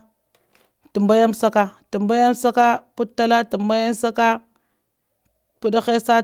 tambayanmsaka, tambayanmsaka patt talla, tambayanmsaka patt hessa,